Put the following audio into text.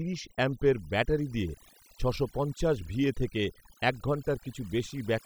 তিনি অ্যাম্প এর ব্যাটারী দিয়ে ছশো পঞ্চাশ ভিএ থেকে এক ঘন্টার কিছু বেশী ব্যাকআপ